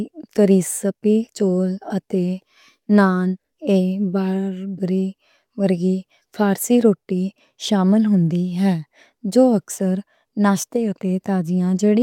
باربری ورگی فارسی روٹی شامل ہوندی ہے، جو اکثر ناشتے تے تازیاں جڑی